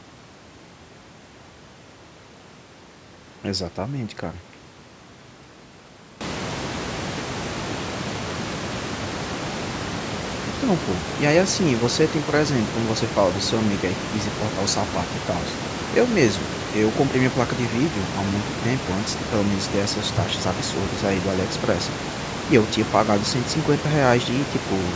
Exatamente, cara. Então, pô, e aí assim, você tem, por exemplo, como você fala do seu amigo aí que quis importar o sapato e tal. Eu mesmo, eu comprei minha placa de vídeo há muito tempo, antes de pelo menos ter essas taxas absurdas aí do AliExpress. E eu tinha pagado 150 reais de, tipo,